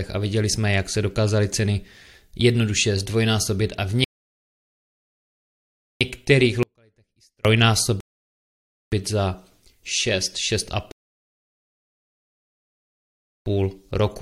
a viděli jsme, jak se dokázaly ceny jednoduše zdvojnásobit a v některých strojnásobit za 6, 6,5 roku.